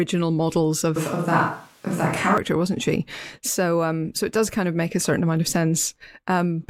original models of of that of that character, wasn't she? So um, so it does kind of make a certain amount of sense. Um, but